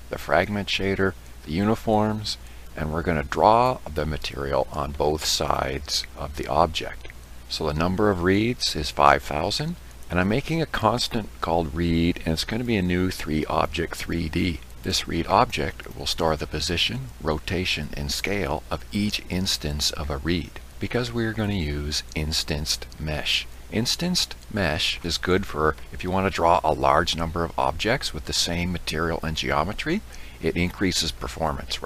the fragment shader, the uniforms, and we're going to draw the material on both sides of the object. So the number of reeds is 5,000, and I'm making a constant called reed, and it's going to be a new 3 object 3D. This reed object will store the position, rotation, and scale of each instance of a reed because we are going to use instanced mesh. Instanced mesh is good for if you want to draw a large number of objects with the same material and geometry, it increases performance